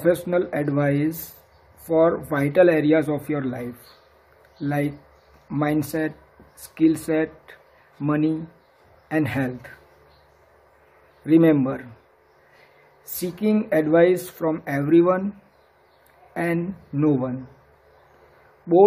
professional advice for vital areas of your life like mindset, skill set, money, and health. Remember, seeking advice from everyone and no one. Both